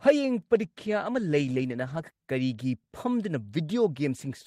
ꯍꯌꯦꯡ ꯄꯔꯤꯈ꯭ꯌꯥ ꯑꯃ ꯂꯩ-ꯂꯩꯅ ꯅꯍꯥꯛ ꯀꯔꯤꯒꯤ ꯐꯝꯗꯨꯅ ꯚꯤꯗꯤꯑꯣ ꯒꯦꯝꯁꯤꯡ